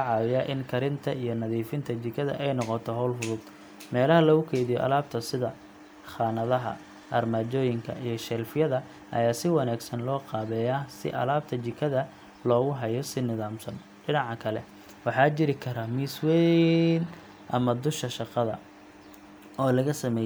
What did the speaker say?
caawinayaa in karinta iyo nadiifinta jikada ay noqoto hawl fudud. Meelaha lagu kaydiyo alaabta sida khaanadaha, armaajooyinka, iyo shelf yada ayaa si wanaagsan loo qaabeeyaa si alaabta jikada loogu hayo si nidaamsan. Dhinaca kale, waxaa jiri kara miis weyn ama dusha shaqada oo laga sameeyay